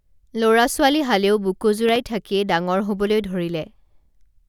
লৰা ছোৱালীহালেও বুকু জুৰাই থাকিয়ে ডাঙৰ হবলৈ ধৰিলে